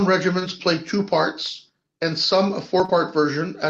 regiments play two parts and some a four-part version as